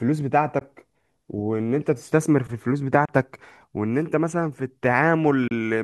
بتاعتك وان انت تستثمر في الفلوس بتاعتك وان انت مثلا في التعامل